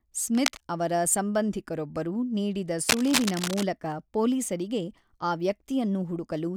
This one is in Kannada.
ಸ್ಮಿತ್ ಅವರ ಸಂಬಂಧಿಕರೊಬ್ಬರು ನೀಡಿದ ಸುಳಿವಿನ ಮೂಲಕ ಪೊಲೀಸರಿಗೆ ಆ ವ್ಯಕ್ತಿಯನ್ನು ಹುಡುಕಲು